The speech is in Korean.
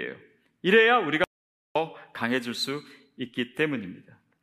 이래야 우리가 더 강해질 수 있기 때문입니다.